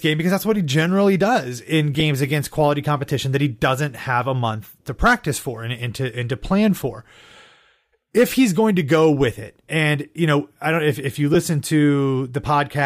game because that's what he generally does in games against quality competition that he doesn't have a month to practice for and, and to and to plan for. If he's going to go with it, and you know, I don't if if you listen to the podcast